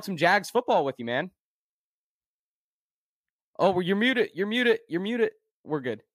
some Jags football with you, man. Oh, well, you're muted. You're muted. You're muted. We're good.